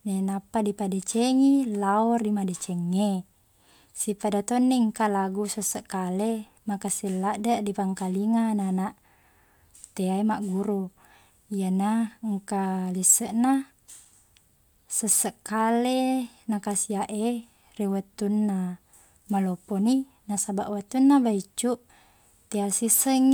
nainappa dipedecengi lao ri madecengnge. Sippada tonni engka lagu sesseq kale, makessing laddeq dipangkelinga anak-anak tea e magguru. Iyena engka liseqna sesseq kale nakasiaq e ri wettuna malopponi, nasabaq wettuna baiccu, tea siseng